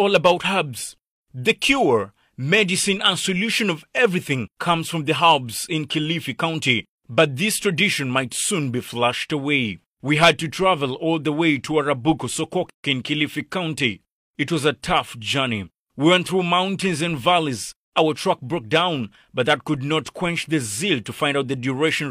all about herbs. The cure, medicine, and solution of everything comes from the herbs in Kilifi County, but this tradition might soon be flushed away. We had to travel all the way to Arabuko, Sokoke in Kilifi County. It was a tough journey. We went through mountains and valleys. Our truck broke down, but that could not quench the zeal to find out the duration